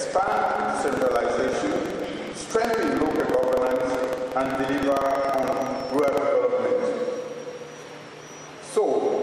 expand decentralization, strengthen local governance, and deliver on rural development. So,